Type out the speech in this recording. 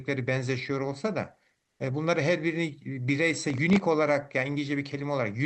benzeşiyor olsa da e, bunları her birini bireyse unique olarak yani İngilizce bir kelime olarak